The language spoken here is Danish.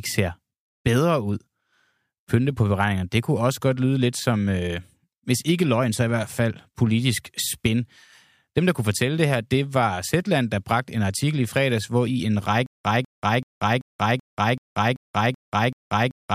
ser bedre ud. Pynte på beregningerne, det kunne også godt lyde lidt som, øh, hvis ikke løgn, så i hvert fald politisk spin. Dem, der kunne fortælle det her, det var Zetland, der bragte en artikel i fredags, hvor i en række